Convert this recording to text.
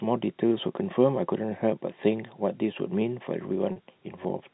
more details were confirmed I couldn't help but think what this would mean for everyone involved